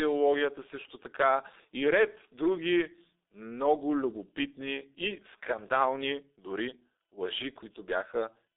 идеологията също така и ред други много любопитни и скандални дори лъжи, които бяха